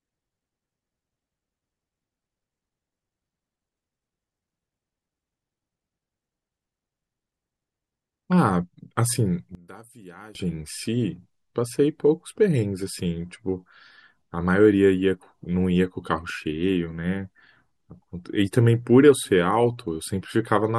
Ah, assim, da viagem em si, passei poucos perrengues, assim, tipo, a maioria ia, não ia com o carro cheio, né? E também por eu ser alto, eu sempre ficava na